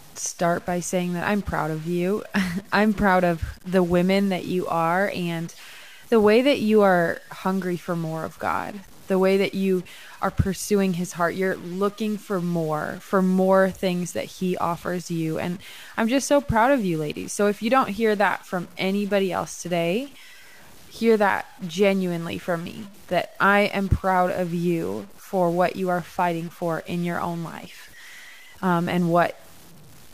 start by saying that I'm proud of you. I'm proud of the women that you are and the way that you are hungry for more of God, the way that you are pursuing His heart. You're looking for more, for more things that He offers you. And I'm just so proud of you, ladies. So if you don't hear that from anybody else today, hear that genuinely from me that I am proud of you for what you are fighting for in your own life um, and what,